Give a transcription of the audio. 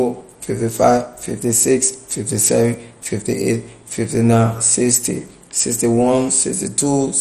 fifty-five, fifty-six, fifty-seven, fifty-eight, fifty-nine, sixty, sixty-one, sixty-two,